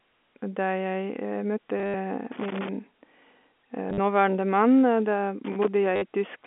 Da jeg møtte min nåværende mann, da bodde jeg i Tyskland,